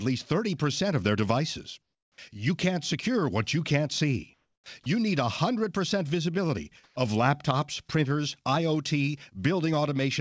least 30% of their devices. You can't secure what you can't see. You need 100% visibility of laptops, printers, IoT, building automation,